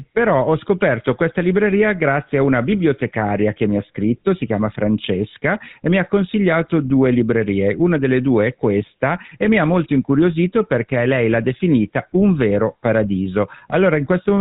però ho scoperto questa libreria grazie a una bibliotecaria che mi ha scritto, si chiama Francesca, e mi ha consigliato due librerie. Una delle due è questa e mi ha molto incuriosito perché lei l'ha definita un vero paradiso. Allora in questo